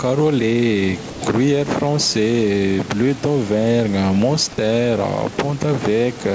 karôlé e, gris air français, bleu d'Overgne a, monstère a, pantôveka